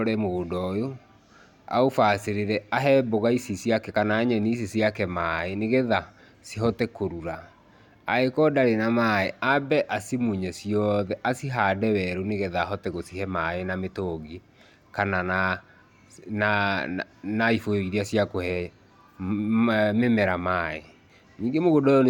mũgũnda ũyũ , aũbacĩrĩre, ahe mbũga ici ciake kana nyeni ici ciake maĩ nĩgetha cihote kũrura. Angĩkorwo ndarĩ na maĩ, ambe acimunye ciothe acihande werũ nĩgetha ahote gũcihe maĩ na mĩtũngi kana na ibũyũ iria ciakũhe mĩmera maĩ. ningĩ mũgũnda ũyũ nĩ